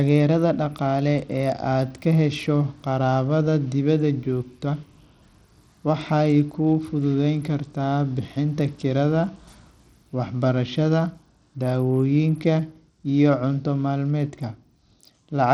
Taageerada dhaqaale ee aad ka hesho qaraabada dibadda joogta waxay kuu fududayn kartaa bixinta kirada, waxbarashada, daawooyinka, iyo cunto maalmeedka.